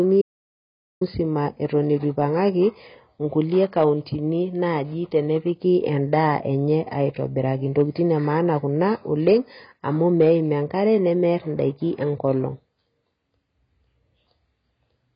aitumia musima eton itu ipang'aki nkulie countyni naaji tenepiki endaa enye aitobiraki. Ntokitin e maana kuna oleng' amu meim enkare nemeer ndaiki enkolong'.